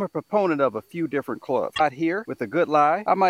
a proponent of a few different clubs. shot here with a good lie, I might